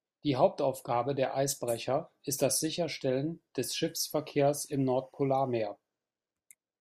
Die Hauptaufgabe der Eisbrecher ist das Sicherstellen des Schiffsverkehrs im Nordpolarmeer.